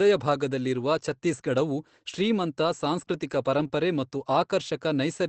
ಹೃದಯಭಾಗದಲ್ಲಿರುವ ಛತ್ತೀಸ್ಗಢವು ಶ್ರೀಮಂತ ಸಾಂಸ್ಕೃತಿಕ ಪರಂಪರೆ ಮತ್ತು ಆಕರ್ಷಕ